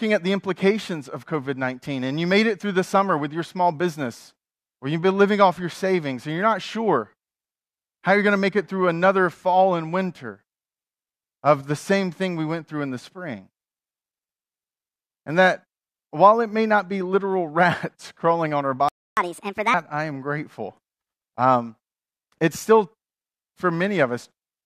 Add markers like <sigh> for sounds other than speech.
at the implications of COVID 19 and you made it through the summer with your small business, or you've been living off your savings and you're not sure how you're going to make it through another fall and winter of the same thing we went through in the spring. And that while it may not be literal <laughs> rats crawling on our bodies, and for that I am grateful, um, it's still, for many of us,